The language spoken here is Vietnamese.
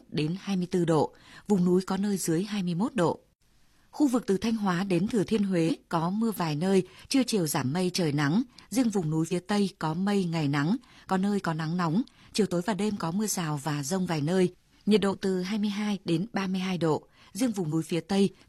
đến 24 độ, vùng núi có nơi dưới 21 độ. Khu vực từ Thanh Hóa đến Thừa Thiên Huế có mưa vài nơi, trưa chiều giảm mây trời nắng, riêng vùng núi phía Tây có mây ngày nắng, có nơi có nắng nóng, chiều tối và đêm có mưa rào và rông vài nơi, nhiệt độ từ 22 đến 32 độ, riêng vùng núi phía Tây